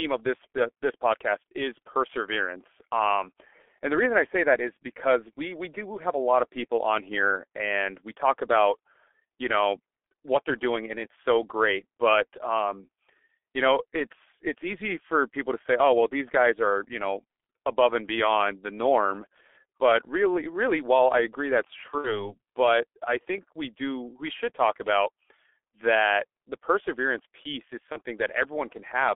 of this uh, this podcast is perseverance. Um, and the reason I say that is because we we do have a lot of people on here, and we talk about you know what they're doing and it's so great but um you know it's it's easy for people to say oh well these guys are you know above and beyond the norm but really really while i agree that's true but i think we do we should talk about that the perseverance piece is something that everyone can have